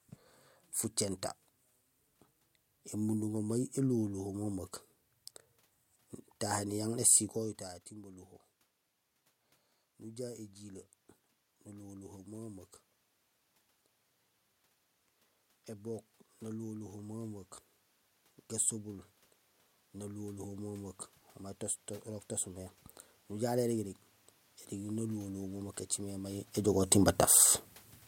fucinta émunduŋo may éluho luho memeek tahé niyang ésiko uju tahé tin baluho nujaal éjilee naluho luho memeek ébook naluho luho memeek gasobul naluho luho memeek go may rok tosmé hani érigirig ho naluho luho memeek écimé may éjogooltin bataaf.